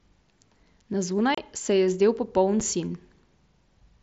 Na zunaj se je zdel popoln sin.